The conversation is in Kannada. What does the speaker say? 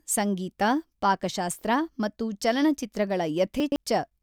ಸಂಗೀತ, ಪಾಕಶಾಸ್ತ್ರ ಮತ್ತು ಚಲನಚಿತ್ರಗಳ ಯಥೇಚ್ಫ